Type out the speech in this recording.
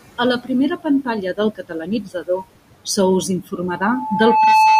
A la primera pantalla del Catalanitzador se us informarà del procés.